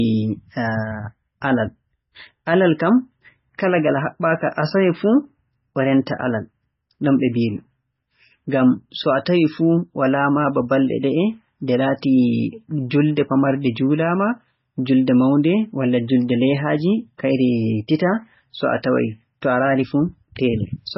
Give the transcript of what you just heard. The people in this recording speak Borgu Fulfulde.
Alal. Alal kam, kala ngal haɓɓaaka Asawe fuu o reenta Alal. Non ɓe mbi'iri. Ngam so a tawi fuu, walaa ma ba baɗɗe ɗe'e nde laatii juulde pamarde juulaama, juulde mawnde walla juulde leyhaaji kayre titaa. To a taway - to a raari fuu teele, to